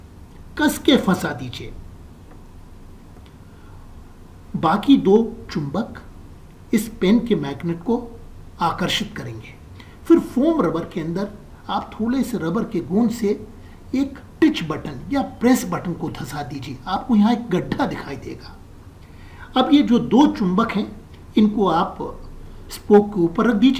कस के फंसा दीजिए बाकी दो चुंबक इस पेन के मैग्नेट को आकर्षित करेंगे फिर फोम रबर के अंदर आप थोड़े से रबर के गोंद से एक टिच बटन या प्रेस बटन को धसा दीजिए आपको यहाँ एक गड्ढा दिखाई देगा अब ये जो दो चुंबक हैं इनको आप स्पोक के ऊपर रख दीजिए